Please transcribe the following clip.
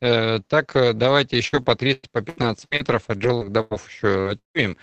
Э, так э, давайте еще по 30-15 по 15 метров от жилых домов еще отнимем,